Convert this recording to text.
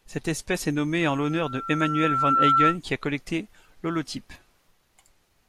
Cette espèce est nommée en l'honneur de Emmanuel van Heygen qui a collecté l'holotype.